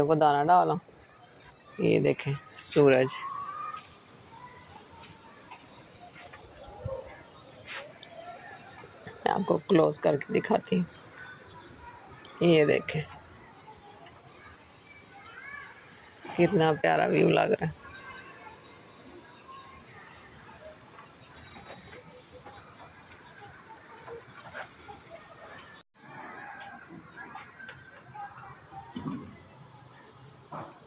को दाना डाला ये देखें सूरज मैं आपको क्लोज करके दिखाती हूँ ये देखें कितना प्यारा व्यू लग रहा है